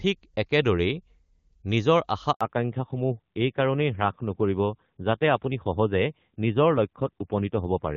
ঠিক একেদৰেই, নিজৰ আশা-আকাংক্ষাসমূহ এইকাৰণেই হ্ৰাস নকৰিব যাতে আপুনি সহজে নিজৰ লক্ষ্যত উপনীত হ'ব